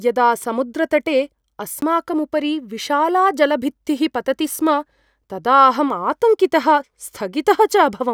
यदा समुद्रतटे अस्माकम् उपरि विशाला जलभित्तिः पतति स्म तदा अहम् आतङ्कितः, स्थगितः च अभवम्।